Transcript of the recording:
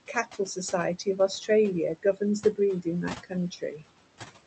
Cattle Society of Australia governs the breed in that country.